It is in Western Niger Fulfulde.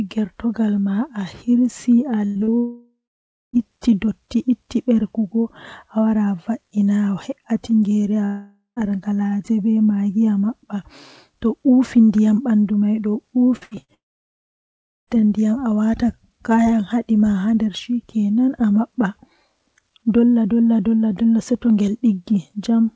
waawugol, kono neɗɗo waɗataa waɗde heɓde sooyɗi e waɗal heɓde sooyɗi, ɗuum njogitaa goongɗi e jam e laaɓugol. Kono nde a heɓi njogordu e respect, ɗuum woodani waawugol ngir heɓde hakkilagol e njarɗi, njikataaɗo goongɗi. Nde e waɗi wattan, ko waɗa